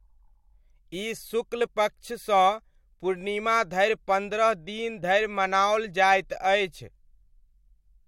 ई शुक्ल पक्षसँ पूर्णिमा धरि पन्द्रह दिन धरि मनाओल जाइत अछि।